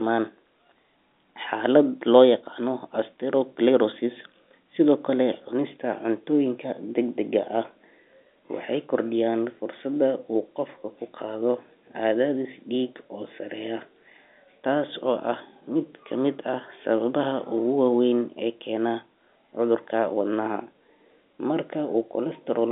xirmaan, xaalad loo yaqaan atherosclerosis. Sidoo kale, cunista cuntooyinka degdegga ah waxay kordhiyaan fursadda uu qofku ku qaado cadaadis dhiig oo sarreeya, taas oo ah mid kamid ah sababaha ugu waaweyn ee keena cudurka wadnaha. Marka uu kolestaroolku